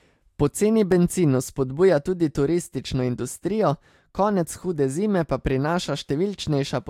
Poceni bencin vzpodbuja tudi turistično industrijo, konec hude zime pa prinaša številčnejša